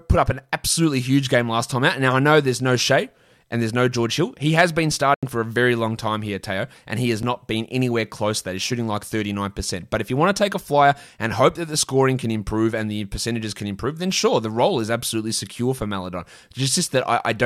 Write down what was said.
put up an absolutely huge game last time out. Now, I know there's no Shai and there's no George Hill. He has been starting for a very long time here, Teo, and he has not been anywhere close to that. He's shooting like 39%. But if you want to take a flyer and hope that the scoring can improve and the percentages can improve, then sure, the role is absolutely secure for Maledon. It's just that I, I